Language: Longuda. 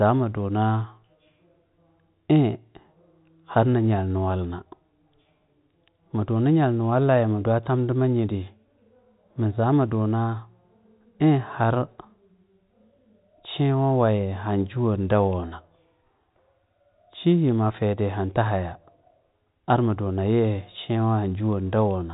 ma duna iee har na nyal nuwalna ma duni ywal nuwala a tamdima nyidi ma za ma duna iee shiwuwa yi har injir dawona shoye mufir, han tahaya ar ma duna nyi shiwa han juwadawona